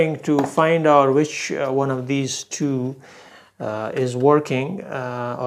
to find out which uh, one of these two uh, is working or